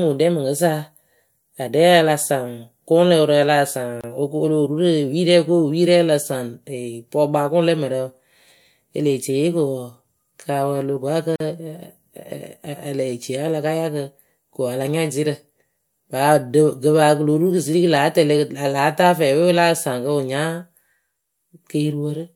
dumuruɖɛ mɨŋkɨsa aɖɛ ala saŋ kʊŋ lɨɨrɨ a láa saŋ olo ru rɨ ewi rɛ oko ewi rɛŋ. ala saŋ pɔkpakʊŋ lǝ mǝrǝ e lee ceyee ko wɔɔ kawǝ olo akǝ eleci wala yakɨ ko ala nya dierǝ paa ɖɨ gɨ paa kɨ lo ru siri kɨ láa tɛlɩ la láa ta fɛɛwe kɨ láa saŋ kɨ wɨ nya keriwǝre.